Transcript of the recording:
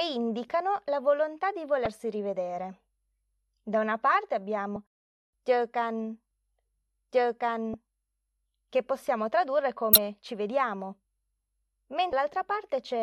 indicano la volontà di volersi rivedere. Da una parte abbiamo Jokan, Jokan, che possiamo tradurre come ci vediamo, mentre dall'altra parte c'è